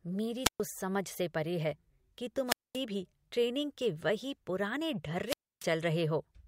मेरी समझ से परे है कि तुम भी ट्रेनिंग के वही पुराने ढर्ररे चल रहे हो!